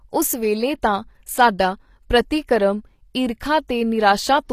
ਉਸ ਵੇਲੇ ਤਾਂ ਸਾਡਾ ਪ੍ਰਤੀਕਰਮ ਈਰਖਾ ਤੇ ਨਿਰਾਸ਼ਾ